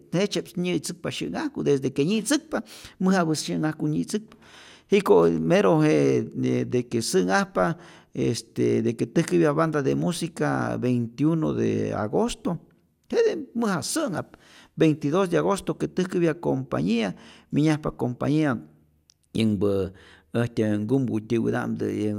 jejtzye'p nyi'tzäkpa syä'nhajku, desde que nyi'tzäkpa, mäjapä su'nhajku nyi'tzäkpa, jiko' mero je de que sä'nhajpa este de que täjkäpya banda de musica, veinti uno de agosto jete mäja sä'nhap, veinti dos de agosto que täjkäpya compañia minyajpa compañia yänhpä äjtyä nkumku tyäwuta'mtä yä